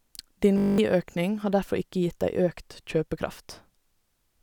Din verdiøkning har derfor ikke gitt deg økt kjøpekraft.